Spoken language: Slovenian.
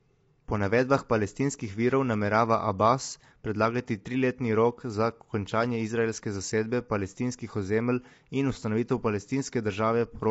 Po navedbah palestinskih virov namerava Abas predlagati triletni rok za končanje izraelske zasedbe palestinskih ozemelj in ustanovitev palestinske države,